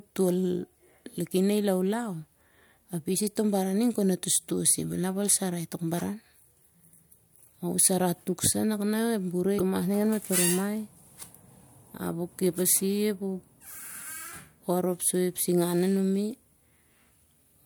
tol i na i laulau ap isah ep boroi kon atostos i. Bel ol sarai tok baran mah uh sarah tok sah lar ep boroi aning han matarumai. Ap